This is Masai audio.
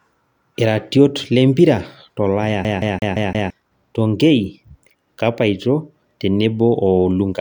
Iratiot lempira tolaya; Tonkei, Kapaito tenebo o Olunga.